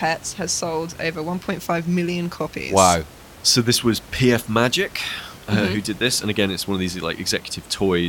Petz has sold over 1.5 million copies. Wow. So this was PF Magic uh, mm-hmm. who did this, and again, it's one of these like executive toys,